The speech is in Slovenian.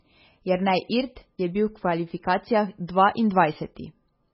Jernej Irt je bil v kvalifikacijah dvaindvajseti.